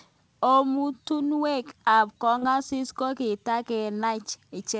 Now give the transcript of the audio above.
Emotunwek ab kong asis kokitangeenech